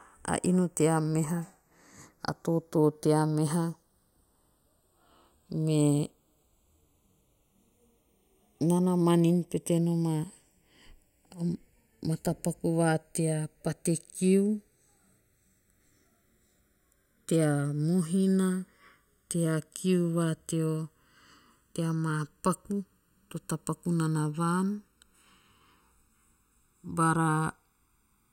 a inu tea meha. a totoo tea meha. me naa na manin pete nom a matapaku va tea pate kiu. tea mohinaa. tea kiu va tea maa paku. to tapaku nana vaan bora